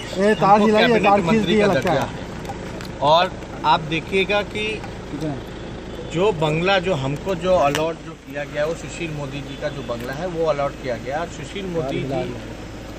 मंत्री का दर्जा और आप देखिएगा कि जो बंगला जो हमको जो अलॉट जो किया गया वो सुशील मोदी जी का जो बंगला है वो अलॉट किया गया और सुशील मोदी जी